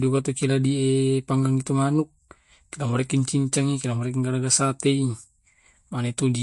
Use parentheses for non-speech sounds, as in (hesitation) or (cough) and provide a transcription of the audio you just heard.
tu ki la di (hesitation) dipanggang tu manuk, (unintelligible) dicincangi, (unintelligible) digaraga satae, mane tu